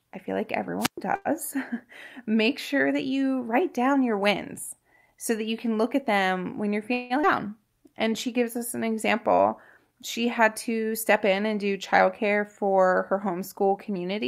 I feel like everyone does, make sure that you write down your wins so that you can look at them when you're feeling down. And she gives us an example. She had to step in and do childcare for her homeschool community.